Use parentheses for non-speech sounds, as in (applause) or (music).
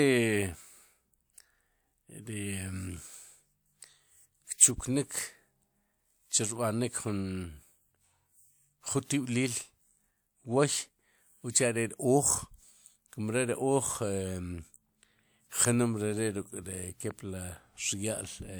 ri ri (hesitation) kchuknik ri kb'anik jun jutib'liil woy uche are'ri ooj kum re ri ooj em (hesitation) jnum re ri ruk'ri kepli rya'l e